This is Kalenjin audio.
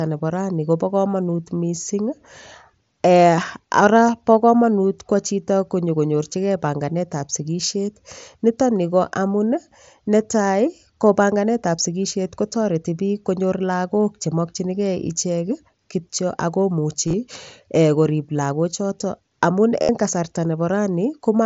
nebo raini kobo komonut mising' ara bo komonut kwo chito konyikonyorchigei panganetab sikishet nitoni ko amun netai ko panganetab sigishet kotoreti biik konyor lakok chemokchinigei ichek kityo akomuchi korib lakochoto amun eng' kasarta nebo raini